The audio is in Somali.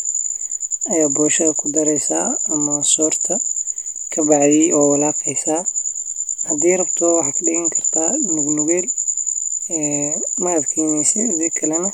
borotiinka iyo